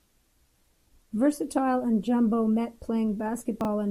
Vursatyl and Jumbo met playing basketball and